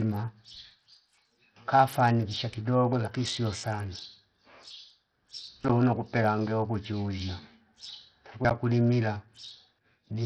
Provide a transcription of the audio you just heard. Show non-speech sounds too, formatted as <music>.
kafa nikisha kidogo lakini sio sana <noise> keuno kupelange uko chuzsha yakulimila <noise>